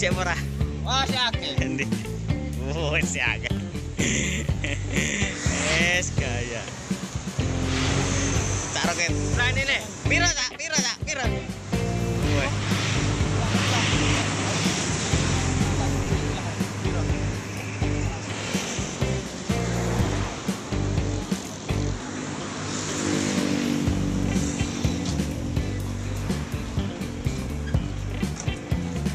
cek murah wah si akeh wah si akeh es kaya roket. Nah ini nih. Piro tak? Piro tak? Piro?